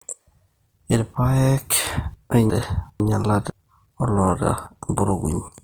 irrpaek oinyalate ooloota empurukunyi.